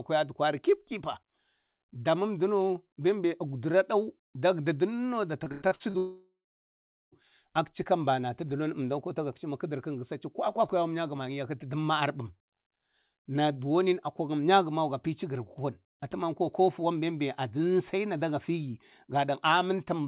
gəmauna yadu kwari kipkipa, damən duno bembe ekduradau dakdi dunnoo ga taksadu akcika ənbanata dəlou əmdau kotagakchi ma kaɗarkən. Ga taksəchi kwakwakwa yauman əmnyagəmaŋi ta kati dəmma arbəm. Na duwonni akoŋ əmnyagəmau ga pici gurukokon atu mako ko kofuwan, kofuwau Atəman bembe adənsauna dagafigi gadan amən